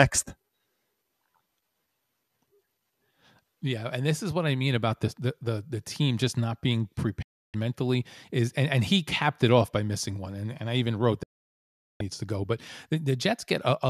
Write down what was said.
Yeah, and this is what I mean about this the the, the team just not being prepared mentally is and, and he capped it off by missing one and, and I even wrote needs to go. But the, the Jets get a, a,